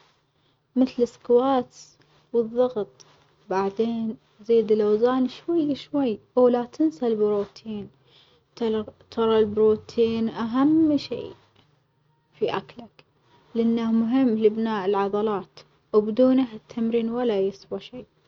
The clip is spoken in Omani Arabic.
مثل السكواتس والظغط، بعدين زيد الأوزان شوي شوي ولا تنسى البروتين تلر ترا البرتين أهم شي في أكلك، لأنه مهم لبناء العضلات وبدونه التمرين ولا يسوى شي.